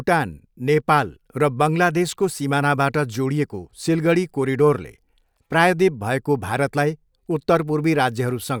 भुटान, नेपाल र बङ्गलादेशको सिमानाबाट जोडिएको सिलगडी कोरिडोरले प्रायःद्वीप भएको भारतलाई उत्तरपूर्वी राज्यहरूसँग